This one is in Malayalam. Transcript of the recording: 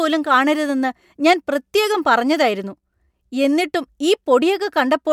പോലും കാണരുതെന്ന് ഞാൻ പ്രത്യേകം പറഞ്ഞതായിരുന്നു. എന്നിട്ടും ഈ പൊടിയൊക്കെ കണ്ടപ്പോൾ